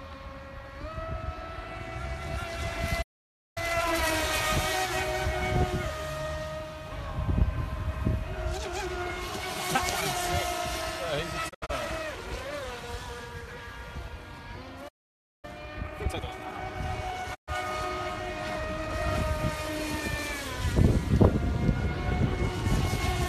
think Ted's on.